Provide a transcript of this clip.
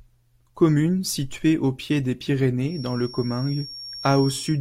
Commune située au pied des Pyrénées dans le Comminges, à au sud